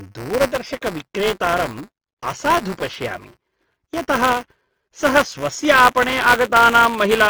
दूरदर्शनविक्रेतारं असाधु पश्यामि यतः सः स्वस्य आपणे आगतानां महिलानाम्